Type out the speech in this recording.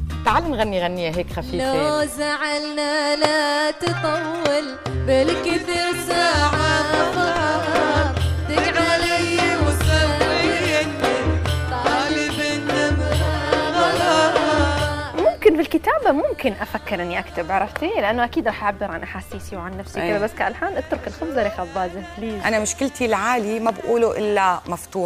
تعالوا نغني غنية هيك خفيفة لو زعلنا لا تطول بالكثير ساعات لكن بالكتابه ممكن افكر اني اكتب عرفتي لانه اكيد راح اعبر عن احاسيسي وعن نفسي أيه. كذا أيوه. بس كالحان اترك الخبزه لخبازه بليز انا مشكلتي العالي ما بقوله الا مفتوح